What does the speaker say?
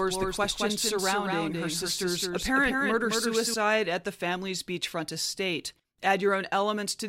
explores the questions surrounding her sister's apparent murder suicide at the family's beachfront estate. Add your own elements to